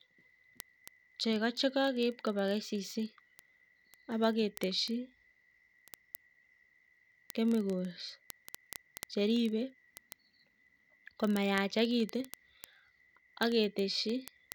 Chego chekakeib koba cs[kcc]cs abaketeshi kemikols cheribei komayaketu akateshi